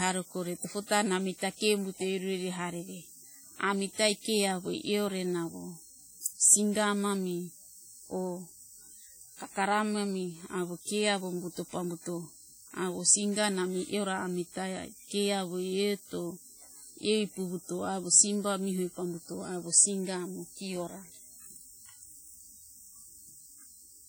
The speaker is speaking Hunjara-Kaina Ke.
hare kore tofo ta namita ke umbute ereri harere amita ke awo iore nango singa amami or kakara amami awo ke awo umbuto pambuto awo singa nami eora amita ai ke awo ieto ai puvuto awo simba mi hoi pamuto awo singa amo kiora